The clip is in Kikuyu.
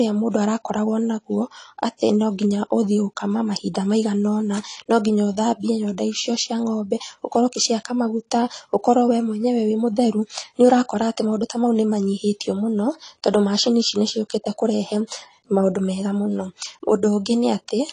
ũrĩa mũndu arakoragwo naguo atĩ no nginya ũthie gũkama mahinda maigana ona, no nginya ũthambie nyondo icio cia ng'ombe ũkorwo ũgĩcihaka maguta ũkorwo wee mwenyewe wĩ mũtheru, nĩũrakora atĩ maũndũ ta mau nĩmanyihĩtio mũno tondũ macini ici nĩciũkĩte kũrehe maũndũ mega mũno. Ũndũ ũngĩ nĩ atĩ